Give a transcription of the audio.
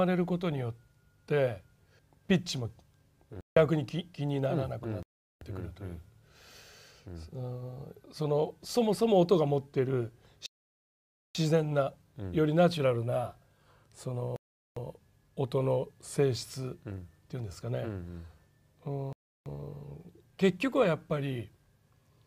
れることによってピッチも逆にき、気にならなくなってくるという。そのそもそも音が持っている自然な、よりナチュラルなその音の性質っていうんですかね、うん結局はやっぱり